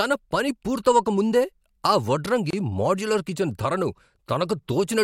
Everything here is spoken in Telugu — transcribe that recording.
తన పని పూర్తవక ముందే ఆ వడ్రంగి మోడ్యులర్ కిచన్ ధరను తనకు తోచినట్టు